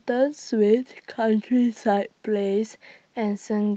Newton Suites Countryside Place and Sungei